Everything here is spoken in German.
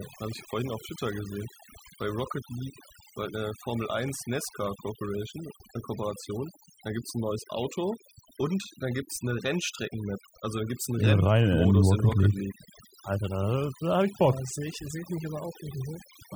habe ich vorhin auf Twitter gesehen, bei Rocket League bald eine Formel 1 NASCAR e Corporation, eine äh, Kooperation. Dann gibt es ein neues Auto und dann gibt es eine Rennstrecken-Map. Also dann gibt es einen ja, Rennmodus in Rocket, Rocket League. League. Alter, da, da habe ich Bock. Ah, Sehe ich, seh ich mich aber auch irgendwo.